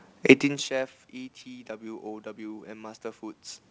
Eighteen Chef E T W O W and MasterFoods